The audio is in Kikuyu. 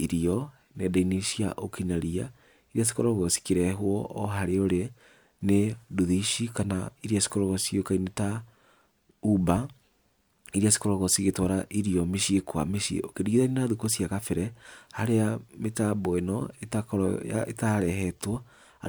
irio nendainĩ cia ũkinyanĩria, iria igĩkoragwo ikĩrehwo o harĩa ũrĩ nĩ ndũthi ici kana iria cigĩkoragwo cigĩũka ta uber iria cigĩkoragwo cigĩtwara irio mĩciĩ kwa mĩciĩ. Ũkĩringithania na thikũ cia kabere harĩa mĩtambo ĩno ĩtarehetwo